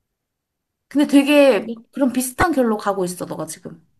근데 되게 네. 그런 비슷한 결로 가고 있어, 너가 지금.